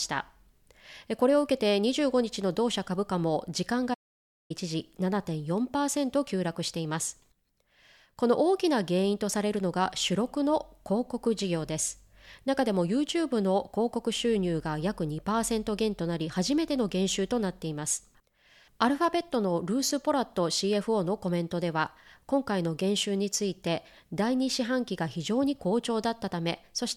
した。これを受けて25日の同社株価も時間外一時7.4%急落しています。この大きな原因とされるのが主力の広告事業です。中でも YouTube の広告収入が約2%減となり初めての減収となっています。アルファベットのルース・ポラット CFO のコメントでは、今回の減収について、第2四半期が非常に好調だったため、そし